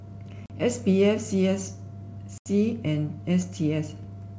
S P F C S C and S T S